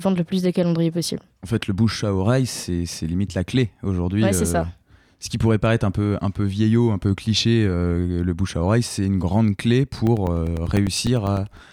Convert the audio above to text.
vendre le plus de calendriers possible. En fait, le bouche à oreille, c'est limite la clé aujourd'hui. Ouais, c'est ça. Ce qui pourrait paraître un peu, un peu vieillot, un peu cliché, le bouche à oreille, c'est une grande clé pour réussir à,